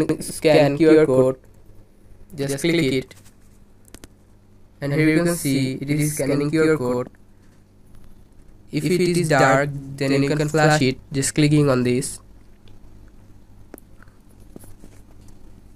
can scan QR code. Just click it. And here you can see it is scanning QR code. If it is dark, then you can flash it, just clicking on this.